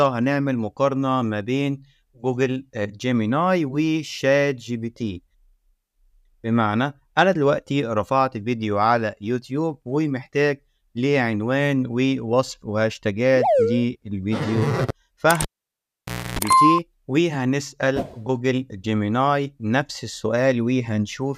هنعمل مقارنة ما بين جوجل جيميناي آه، وشات جي بي تي بمعنى أنا دلوقتي رفعت فيديو على يوتيوب ومحتاج ليه عنوان ووصف وهاشتاجات للفيديو فهنسأل بي تي وهنسأل جوجل جيميناي نفس السؤال وهنشوف